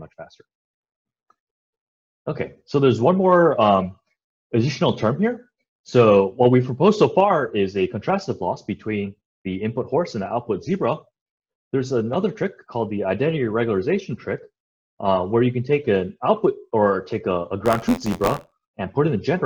much faster. Okay, so there's one more um, additional term here. So what we've proposed so far is a contrastive loss between the input horse and the output zebra, there's another trick called the identity regularization trick, uh, where you can take an output or take a, a ground truth zebra and put in a